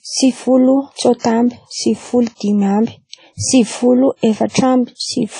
sivy folo tsôta amby sivy folo dimy amby, sivy folo efatra amby, sivy